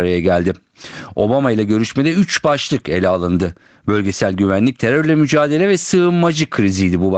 araya geldi. Obama ile görüşmede üç başlık ele alındı. Bölgesel güvenlik, terörle mücadele ve sığınmacı kriziydi bu